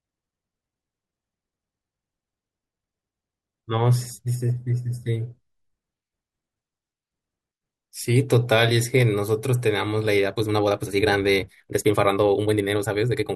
no, sí, sí, sí, sí, sí. Sí, Sí, total, y es que nosotros teníamos la idea pues de una boda pues así grande, despilfarrando un buen dinero, ¿sabes? De que con